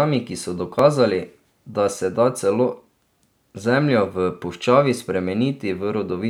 so dokazali, da se da celo zemljo v puščavi spremeniti v rodovitno.